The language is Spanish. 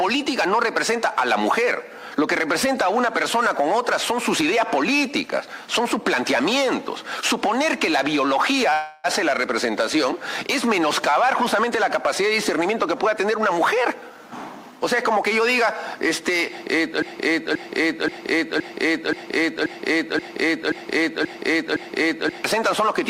política no representa a la mujer. Lo que representa a una persona con otra son sus ideas políticas, son sus planteamientos. Suponer que la biología hace la representación es menoscabar justamente la capacidad de discernimiento que pueda tener una mujer. O sea, es como que yo diga, este, eh, los representan son los que